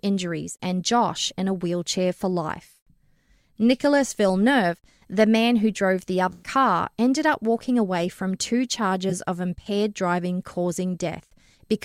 injuries and Josh in a wheelchair for life. Nicholas Villeneuve, the man who drove the other car, ended up walking away from two charges of impaired driving causing death because